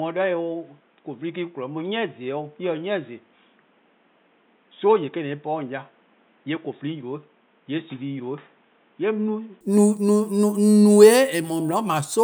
:mor :on mu 'de 'zorn :yee' :on 'de kwla+ kpon 'on 'o 'ni zon+ 'o, eh :se 'ni, sobo' deh 'o an tli-dih. :yee' kwla'+ yi de, :yee' :sleen: yi de. :yee' no eh, :mor :on 'ble sobo' deh, sobo' :deh :dao :an mu-eh no :on 'ye :an-a'a: